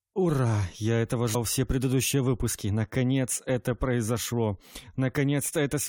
Ура! Я этого ждал все предыдущие выпуски. Наконец это произошло. Наконец-то это